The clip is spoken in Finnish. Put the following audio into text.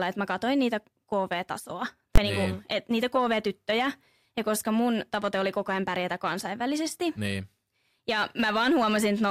että mä katsoin niitä KV-tasoa tai niin. Niin et niitä KV-tyttöjä. Ja koska mun tavoite oli koko ajan pärjätä kansainvälisesti. Niin. Ja mä vaan huomasin, että